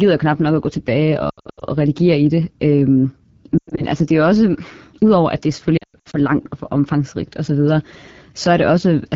gider knap nok at gå tilbage og, og, redigere i det. Øhm, men altså, det er også, udover at det selvfølgelig er, er for langt og for omfangsrigt osv., så, så er det også